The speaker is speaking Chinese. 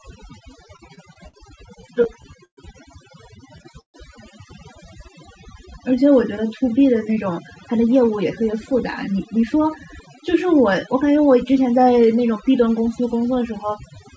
而且我觉得 to B 的那种，它的业务也特别复杂。你你说，就是我，我感觉我之前在那种 B 端公司工作的时候，